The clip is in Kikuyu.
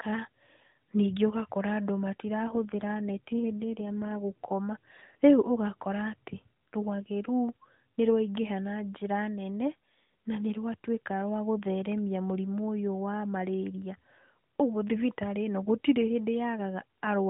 Ningĩ ũgakora andũ matirahũthĩra neti hĩndĩ ĩrĩa magũkoma. Rĩu ũgakora atĩ rwagĩ rũu nĩ rwaingĩha na njĩra nene na nĩ rwatuĩka rwa gũtheremia mũrimũ ũyũ wa marĩria. Ũguo thibitarĩ ĩno gũtirĩ hĩndĩ yagaga